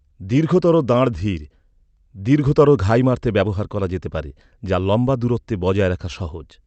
দীর্ঘতর দাঁড় ধীর, দীর্ঘতর ঘাই মারতে ব্যবহার করা যেতে পারে, যা লম্বা দূরত্বে বজায় রাখা সহজ।